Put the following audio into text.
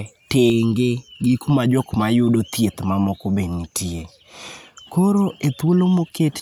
tenge gi kuma jok mayudo thieth mamoko be nitie. Koro e thuolo moket